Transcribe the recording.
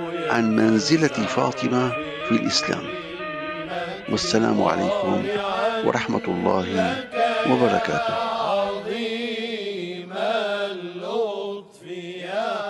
عن منزلة فاطمة في الإسلام والسلام عليكم ورحمة الله وبركاته